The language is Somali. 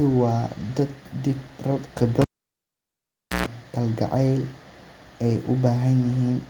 waa dad qibrad